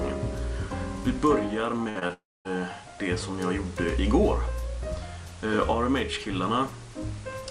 Vi börjar med det som jag gjorde igår. RMH-killarna,